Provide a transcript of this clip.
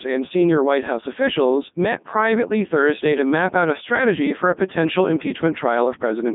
and senior White House officials met privately Thursday to map out a strategy for a potential impeachment trial of President